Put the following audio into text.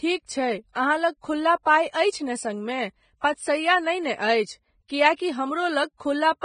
ठीक छै, अहाँ लग खुल्ला पाइ अछि ने सङ्गमे, पाँच सइया नहि ने अछि, किएकी हमरो लग खुल्ला